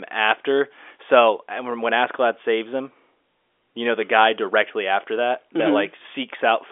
after. So when Askeladd saves him, you know, the guy directly after that, that mm-hmm. like seeks out